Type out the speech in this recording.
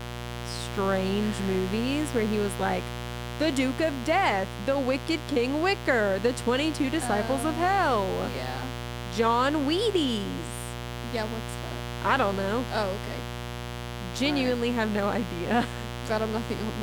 strange movies where he was like the Duke of Death, the Wicked King Wicker, the 22 Disciples oh, of Hell. Yeah. John Wheaties. Yeah, what's that? I don't know. Oh, okay. Genuinely right. have no idea. Glad I'm not the only